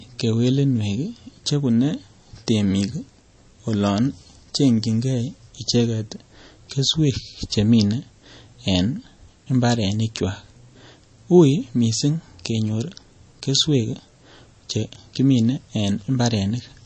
kewelinwek Che bune temik olon chengchigei icheget keswek chemine en mparenikwak uui mising kenyor keswek Che kimine en mbarenik